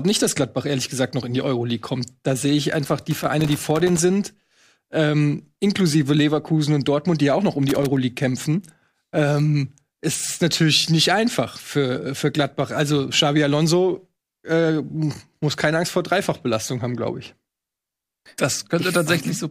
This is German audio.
nicht, dass Gladbach ehrlich gesagt noch in die Euroleague kommt. Da sehe ich einfach die Vereine, die vor denen sind, ähm, inklusive Leverkusen und Dortmund, die ja auch noch um die Euroleague kämpfen, ähm, ist natürlich nicht einfach für, für Gladbach. Also Xavi Alonso äh, muss keine Angst vor Dreifachbelastung haben, glaube ich. Das könnte ich tatsächlich so